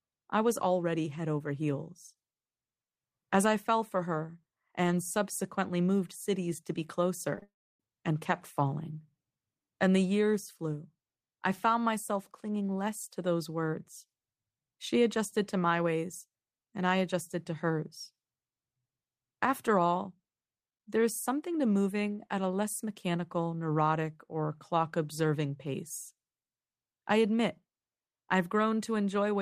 I was already head over heels. As I fell for her, and subsequently moved cities to be closer, and kept falling. And the years flew. I found myself clinging less to those words. She adjusted to my ways, and I adjusted to hers. After all, there is something to moving at a less mechanical, neurotic, or clock observing pace. I admit, I've grown to enjoy